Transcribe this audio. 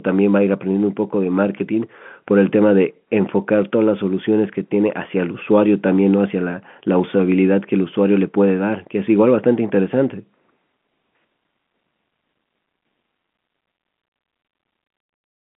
también va a ir aprendiendo un poco de marketing por el tema de enfocar todas las soluciones que tiene hacia el usuario también, ¿no? Hacia la, la usabilidad que el usuario le puede dar, que es igual bastante interesante.